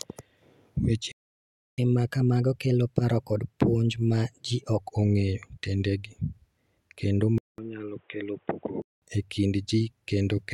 Weche ma kamago kelo paro kod puonj ma ji ok ong'eyo tiendgi, kendo mano nyalo kelo pogruok e kind ji kendo